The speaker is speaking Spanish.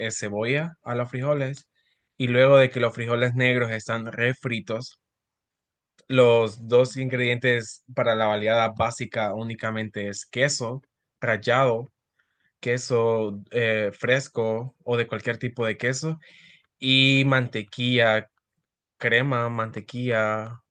es cebolla a los frijoles. Y luego de que los frijoles negros están refritos, los dos ingredientes para la baleada básica únicamente es queso rallado, queso eh, fresco o de cualquier tipo de queso y mantequilla, crema, mantequilla,